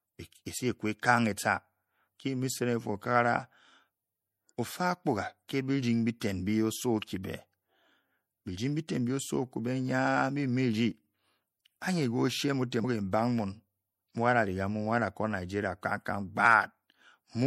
ese ekú e káan etcha nki bi mu sedeng bifu okagara ofa ákpuga ke bijing nbiten nbi osowo okíbé ne mbi bi mu djie ányi ke o\shee mu ten mu ké mbang mu ba dá kó Nigeria kan-kan gbáat